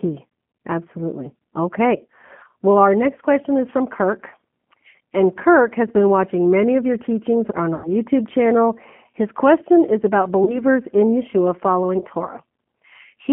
key. Absolutely. Okay. Well, our next question is from Kirk. And Kirk has been watching many of your teachings on YouTube channel. His question is about believers in Yeshua following Torah. He's